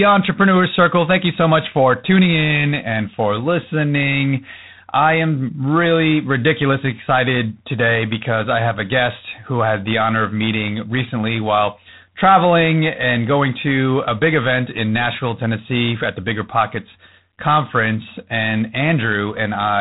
Entrepreneur Circle. Thank you so much for tuning in and for listening. I am really ridiculously excited today because I have a guest who I had the honor of meeting recently while traveling and going to a big event in Nashville, Tennessee at the Bigger Pockets Conference. And Andrew and I